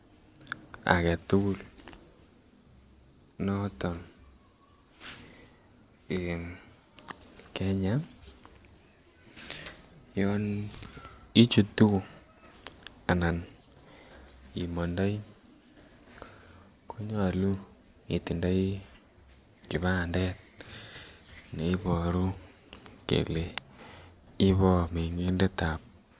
age tugul noton en Kenya yon I chutu anan imondoi ko nyolu itindoi kibandet ne Iboru ibo mengindet ab